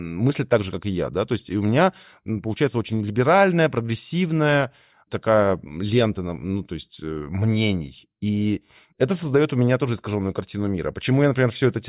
мыслят так же, как и я, да, то есть у меня получается очень либеральная, прогрессивная такая лента, ну, то есть э, мнений. И это создает у меня тоже искаженную картину мира. Почему я, например, все это